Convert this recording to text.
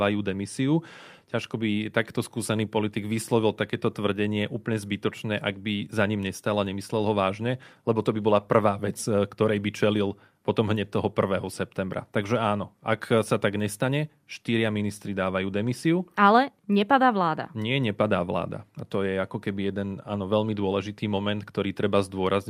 demisiu ťažko by takto skúsený politik vyslovil takéto tvrdenie úplne zbytočné, ak by za ním nestal a nemyslel ho vážne, lebo to by bola prvá vec, e, ktorej by čelil potom hneď toho 1. septembra. Takže áno, ak sa tak nestane, štyria ministri dávajú demisiu. Ale nepadá vláda. Nie, nepadá vláda. A to je ako keby jeden áno, veľmi dôležitý moment, ktorý treba zdôrazniť